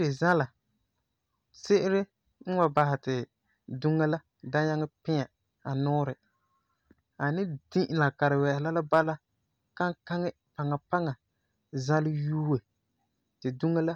di zãla, se'ere n wan basɛ ti duŋa la da nyaŋɛ piɛ a nuuren. A ni gi e la a karewɛɛsi la bala, kankaŋi, paŋa paŋa, zãlɛ yue, ti duŋa la